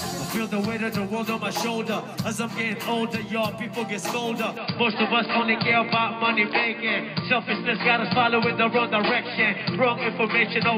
lighter, the world on my shoulder. As I'm getting older, y'all people get colder. Most of us only care about money making. Selfishness got us following the wrong direction. Wrong information